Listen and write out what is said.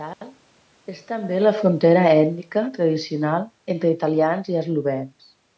és també la frontera ètnica tradicional entre italians i eslovens.